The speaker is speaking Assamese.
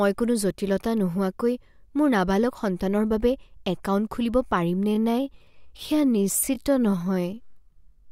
মই কোনো জটিলতা নোহোৱাকৈ মোৰ নাবালক সন্তানৰ বাবে একাউণ্ট খুলিব পাৰিম নে নাই সেয়া নিশ্চিত নহয়।